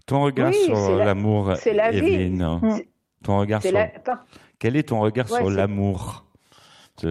Ton regard sur l'amour, Evelyne. Ton regard sur... Quel est ton regard sur l'amour C'est